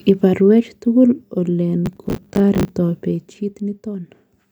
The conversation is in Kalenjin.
Ibaruech tukul olen kotarito pechit niton oon